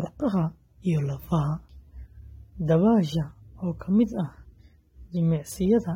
murqaha iyo lafaha. Dabaasha, oo ka mid ah jimicsiyada